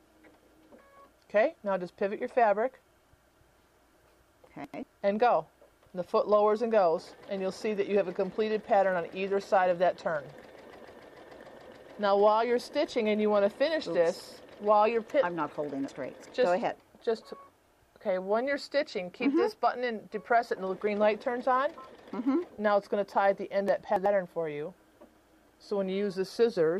Okay, now just pivot your fabric. Okay. And go. the foot lowers and goes, and you'll see that you have a completed pattern on either side of that turn. Now while you're stitching and you want to finish Oops. this, while you're pit I'm not holding it straight. Just, go ahead. Just okay, when you're stitching, keep mm -hmm. this button and depress it and the green light turns on. Mm -hmm. Now it's going to tie at the end of that pattern for you. So when you use the scissors